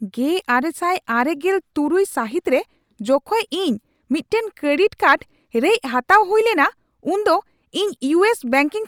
᱑᱙᱙᱖ ᱥᱟᱹᱦᱤᱛ ᱨᱮ ᱡᱚᱠᱷᱮᱡ ᱤᱧ ᱢᱤᱫᱴᱟᱝ ᱠᱨᱮᱰᱤᱴ ᱠᱟᱨᱰ ᱨᱮᱡ ᱦᱟᱛᱟᱣ ᱦᱩᱭ ᱞᱮᱱᱟ ᱩᱱ ᱫᱚ ᱤᱧ ᱤᱭᱩ ᱮᱥ ᱵᱮᱝᱠᱤᱝ